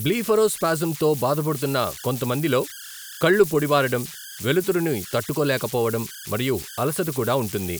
బ్లీఫరోస్పాస్మ్తో బాధపడుతున్న కొంతమందిలో కళ్ళు పొడిబారడం, వెలుతురును తట్టుకోలేకపోవడం మరియు అలసట కూడా ఉంటుంది.